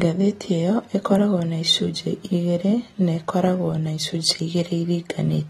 Ngathĩti ĩyo ĩkoragwo na icunjĩ igĩrĩ na ikoragwo na icunjĩ igĩrĩ iringanĩte.